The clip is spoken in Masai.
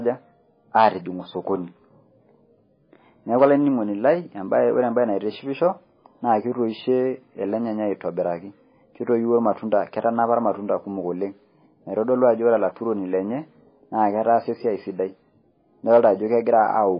aja ,atijing osokoni neaku olaininingoni lai ore embae naitishipisho na ketoishe ele nyanyai aitobiraki ketoiwuo irmatunda kumok oleng neaku kitadolu ajo ore olaturoni netaasa esiaia sidai kitadolu ajo kegira aouku